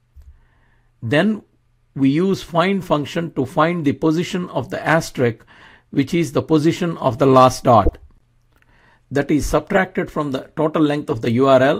Then we use find function to find the position of the asterisk, which is the position of the last dot. That is subtracted from the total length of the URL,